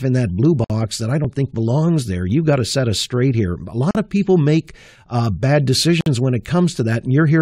in that blue box that I don't think belongs there. You've got to set us straight here. A lot of people make uh, bad decisions when it comes to that, and you're here